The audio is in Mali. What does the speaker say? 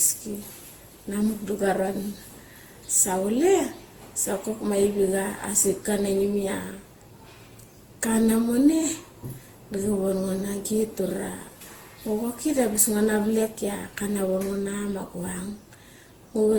ireski hamuk da guaron, sa chule sa chok ma chiri cha asik ka nangin kan namoni da ka von ngo na git ura, ngo choki da angabas ngunarlek kana von ngo na anga ma guang. Nguvalek